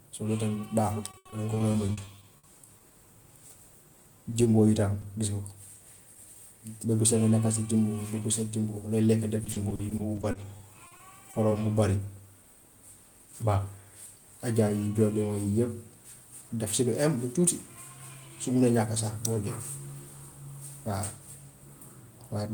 So loolu tamit baaxut te danga ko war a moytu. Jumbo yi tam gis nga ko, bés bu set nga nekka si jumbo bét bu set jumbo looy lekk def jumbo yi mu bari, xorom mu bari, baaxut, adja yi jojo yi yëpp def si lu em lu tuuti su munee ñàkk sax moo gën waaw waaye